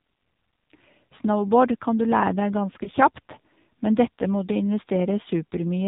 Snowboard kan du lære deg ganske kjapt, men dette må du investere supermye